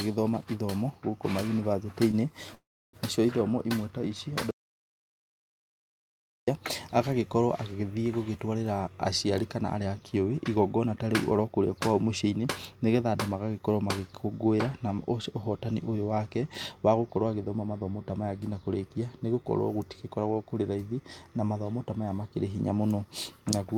magĩgĩthoma ithomo gũkũ mayunibasitĩĩnĩ, nacio ithomo imwe na ici andũ agagĩkorwo agĩgĩthiĩ gũgĩtwarĩra aciari kana arĩa akĩũĩ igongona ta rĩũ kũrĩa kwao mũciĩnĩ nĩgetha andũ magagĩkorwo magĩkũngũĩra na ũhotani ũcio wake wagũkorwo agĩthoma mathomo ta maya nginya kũrĩkia, nĩgũkorwo gũtirĩ gũkoragwo kũrĩ raithi na mathomo ta maya makĩrĩ hinya mũno naũwo